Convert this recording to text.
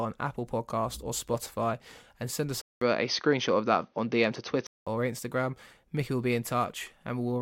on Apple Podcast or Spotify and send us over a screenshot of that on DM to Twitter or Instagram, Mickey will be in touch and we'll